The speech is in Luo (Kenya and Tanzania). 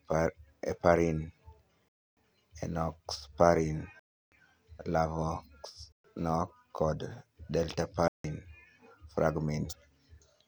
'heparin', 'enoxaparin (Lovenox)', kod 'dalteparin (Fragmin)'.